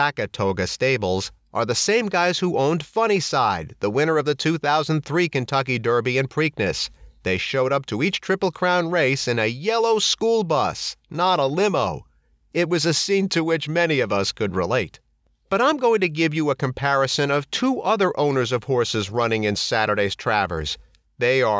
Sackatoga Stables, are the same guys who owned Funny Cide, the winner of the 2003 Kentucky Derby and Preakness. They showed up to each Triple Crown race in a yellow school bus, not a limo. It was a scene to which many of us could relate. But I'm going to give you a comparison of two other owners of horses running in Saturday's Travers. They